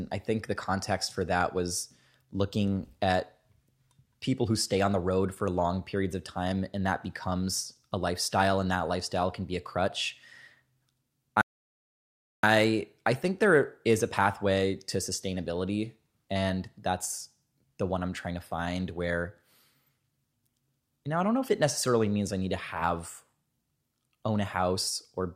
I think the context for that was looking at people who stay on the road for long periods of time, and that becomes a lifestyle and that lifestyle can be a crutch. I I think there is a pathway to sustainability and that's the one I'm trying to find where now, I don't know if it necessarily means I need to have own a house or